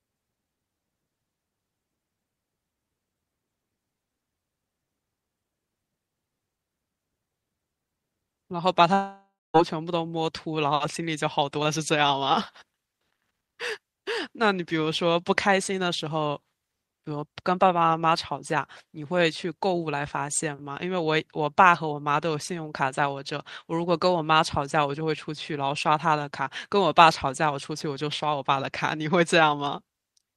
然后把它全部都摸秃，然后心里就好多了，是这样吗？那你比如说不开心的时候，比如跟爸爸妈妈吵架，你会去购物来发泄吗？因为我我爸和我妈都有信用卡在我这，我如果跟我妈吵架，我就会出去，然后刷她的卡；跟我爸吵架，我出去我就刷我爸的卡。你会这样吗？